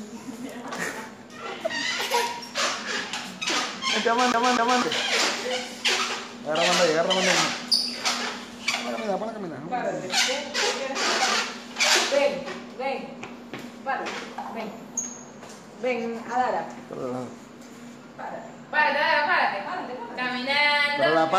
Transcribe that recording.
Vente, mano, vente. Agarra, manda, agarra, para caminar. Ven, ven. Párate, ven. Ven, Adara. Caminando.